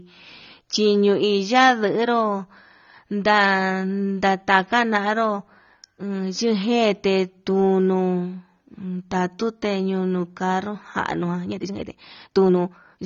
chiño iya'a nderó nda ndatakaneró, enyujete tunu yatute yunu carro ján ñoo yete xhete tunuu